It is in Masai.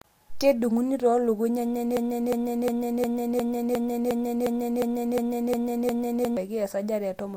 Kedung'uni too lukuny enye ebaiki esajata e tomon